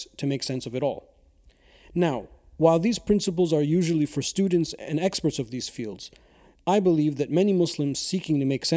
to make sense of it all. Now, while these principles are usually for students and experts of these fields, I believe that many Muslims seeking to make